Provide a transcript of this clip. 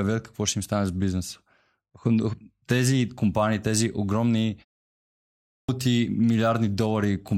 да видят какво ще им стане с бизнеса. Тези компании, тези огромни мултимилиардни долари